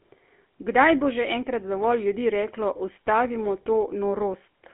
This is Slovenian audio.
Kdaj bo že enkrat dovolj ljudi reklo ustavimo to norost!